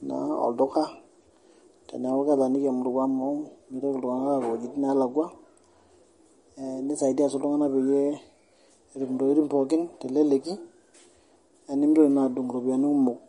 naa olduka, teneeku ketaaniki emurua amu mitoki iltung'anak apuo iwuejiting' nelakwa, nisaidia si iltung'anak peyie etum intokiting' pookin teleleki, nimitoki na adung' iropiyiani kumok,